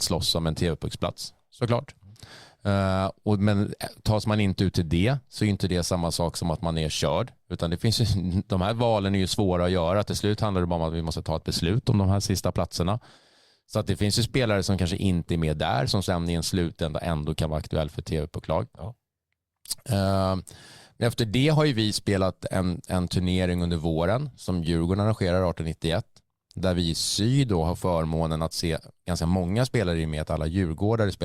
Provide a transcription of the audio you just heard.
slåss om en TV-pucksplats såklart. Uh, och, men tas man inte ut till det så är inte det samma sak som att man är körd. Utan det finns ju, de här valen är ju svåra att göra. Till slut handlar det bara om att vi måste ta ett beslut om de här sista platserna. Så att det finns ju spelare som kanske inte är med där, som sen i en slutända ändå kan vara aktuell för tv-påklag. Ja. Uh, efter det har ju vi spelat en, en turnering under våren som Djurgården arrangerar 1891 där vi i syd då har förmånen att se ganska många spelare i och med att alla djurgårdare spelar